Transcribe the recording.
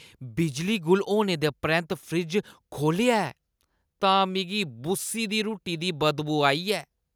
बिजली गुल होने दे परैंत्त फ्रिज खोह्‌लेआ ऐ, तां मिगी बुस्सी दी रुट्टी दी बदबू आई ऐ।